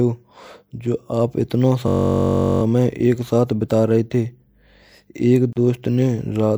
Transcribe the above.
jo aap itna samay ek sath bita rahe the ek dost ne Radha